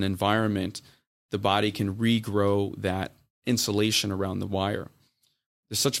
environment, the body can regrow that insulation around the wire. There's such